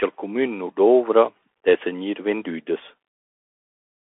cha’l cumün nu douvra dessan gnir vendüdas.